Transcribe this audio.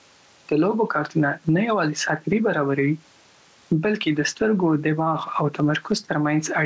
د لوبو کارتونه نه یوازې ساتیري برابروي، بلکې د سترګو، دماغ او تمرکز تر منځ